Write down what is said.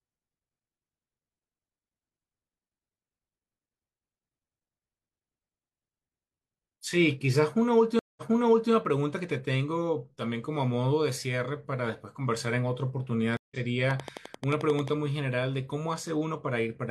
Sí, quizás una última pregunta que te tengo también como a modo de cierre para después conversar en otra oportunidad sería una pregunta muy general de cómo hace uno para ir para